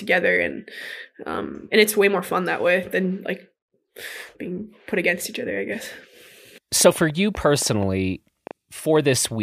together and um and it's way more fun that way than like being put against each other i guess so for you personally for this